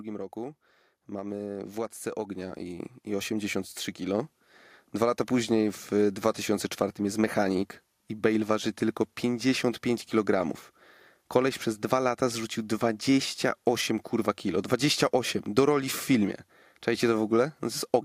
roku mamy Władcę Ognia i, i 83 kg. Dwa lata później w 2004 jest Mechanik i Bale waży tylko 55 kg koleś przez dwa lata zrzucił 28 kurwa kilo. 28 do roli w filmie. Czajcie to w ogóle? No to jest